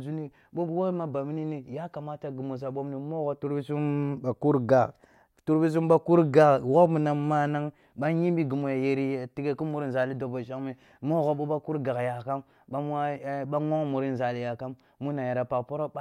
ȝu ni, ɓo ɓuwo ban mini yakamata ghi mu sa bomni mogho kare sum ba kur gagh turbisum ɓa kur ga wok minang, ɓa yimbi ghi mu a yari ye tighe ki muri nȝali dub ba shangme, mogho ɓo ɓa kur gag yakam, ɓo mwa, bo mwa muri nȝali yakam, mima yara pagh poroh